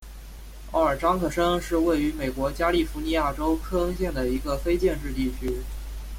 奥尔章克申是位于美国加利福尼亚州克恩县的一个非建制地区。